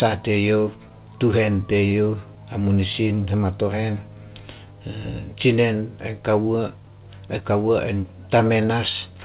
teyouh, tuhen teyouh, hamunisin, hamatohen, tsinen ain tamen as.